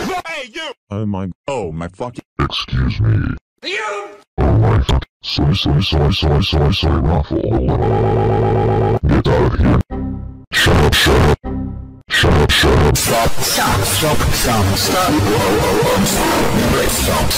my- Oh my fucking- Excuse me. You- Oh my fuck. Sorry, sorry, sorry, sorry, sorry, sorry, Raffle. Oh, uh, get out of here. Shut up, shut up. Shut up, shut up. Stop, stop, stop, stop, stop. Stop! whoa, whoa, stop. Never stop,